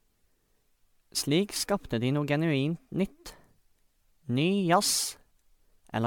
Slik skapte de noe genuint nytt - ny jazz, eller